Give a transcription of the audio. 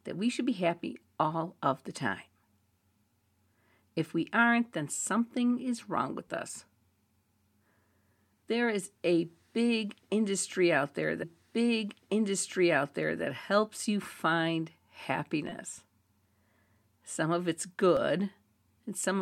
that we should be happy all of the time. If we aren't, then something is wrong with us. There is a big industry out there that helps you find happiness. Some of it's good and some